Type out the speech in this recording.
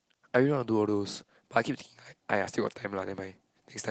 I really want to do all those but I keep thinking like !aiya! still got time lah never mind next time